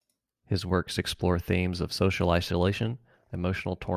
His works explore themes of social isolation, emotional torment